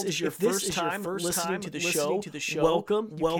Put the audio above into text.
If this is your first time listening to the show, welcome.